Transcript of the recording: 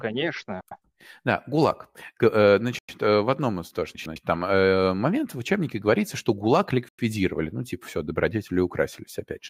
конечно. Да, ГУЛАГ. Э, значит, э, в одном из тоже, значит, там э, момент в учебнике говорится, что ГУЛАГ ликвидировали. Ну, типа, все, добродетели украсились, опять же,